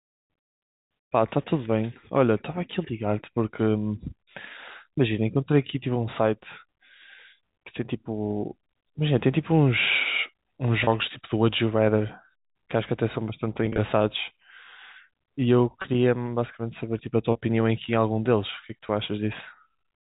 Pá, está tudo bem. Olha, estava aqui a ligar-te porque, hum, imagina, encontrei aqui tipo um site que tem tipo, imagina, tem tipo uns, uns jogos tipo do Would You Rather, que acho que até são bastante engraçados. E eu queria hum, basicamente saber tipo a tua opinião aqui em algum deles. O que é que tu achas disso?